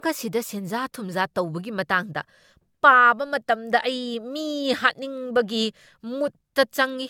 ꯑꯁꯤꯗ ꯁꯦꯟꯖꯥ ꯊꯨꯝꯖꯥ ꯇꯧꯕꯒꯤ ꯃꯇꯥꯡꯗ ꯄꯥꯕ ꯃꯇꯝꯗ ꯑꯩ ꯃꯤ ꯍꯥꯠꯅꯤꯡꯕꯒꯤ ꯃꯨꯗꯇ ꯆꯪꯢ꯫